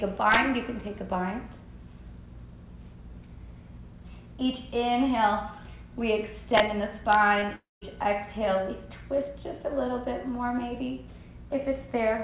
a bind, you can take a bind. Each inhale, we extend in the spine. exhale, we twist just a little bit more maybe, if it's there